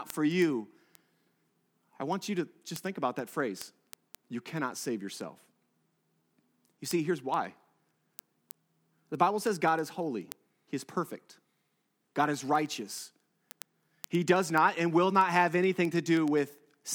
for you. I want you to just think about that phrase you cannot save yourself. You see, here's why the Bible says God is holy, He is perfect, God is righteous. He does not and will not have anything to do with